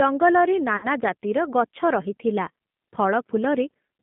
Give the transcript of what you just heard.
ଜଙ୍ଗଲରେ ନାନା ଜାତିର ଗଛ ରହିଥିଲା, ଫଳଫୁଲରେ